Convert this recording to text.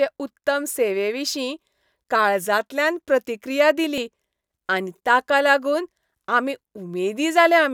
उत्तम सेवेविशीं काळजांतल्यान प्रतिक्रीया दिली आनी ताका लागून आमी उमेदी जाले